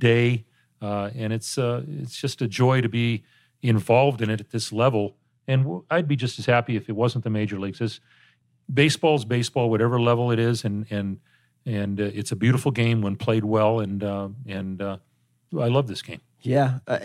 day. Uh, and it's, uh, it's just a joy to be involved in it at this level. And I'd be just as happy if it wasn't the major leagues. baseball's baseball, whatever level it is. And, and, and uh, it's a beautiful game when played well. And, uh, and uh, I love this game. Yeah, uh,